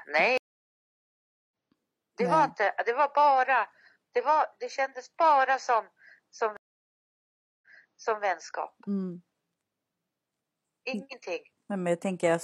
Nej, Det, var, inte, det var bara, det, var, det kändes bara som, som vänskap. Mm. Ingenting. Nej, men jag tänker alltså,